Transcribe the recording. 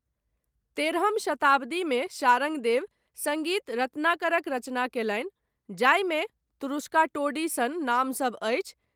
तेरहम शताब्दीमे शारङ्गदेव सङ्गीत रत्नाकरक रचना कयलनि, जाहिमे तुरुष्का टोडी सन नामसब अछि,